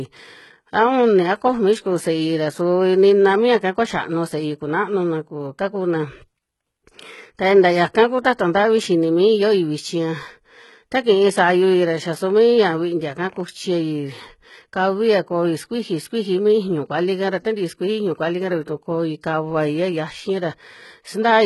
a uni, a komi xikuu se'ei ra suu nina miaka kua xianua se'ei kunanuna ku kakuna, ta nta yaka ku ta'ta ntavi xini mii yooi vichi'a, ta kii sayui ra xia su mii ya vintia'ka kuchiai, kavia koi sukuiji, sukuiji mi ijñu kuali'ka ra, ta ntii sukuiji mi ijñu kuali'ka ra vituu koi kavaia yiaxi ra suntai